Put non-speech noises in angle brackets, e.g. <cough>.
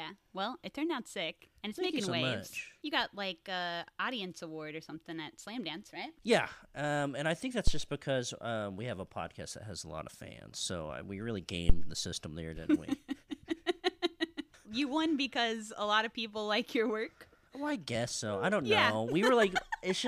yeah. Well, it turned out sick and it's Thank making you so waves. Much. You got like a audience award or something at Slamdance, right? Yeah. Um, and I think that's just because um, we have a podcast that has a lot of fans. So uh, we really gamed the system there, didn't we? <laughs> you won because a lot of people like your work. Well, oh, I guess so. I don't yeah. know. We were like, <laughs> it's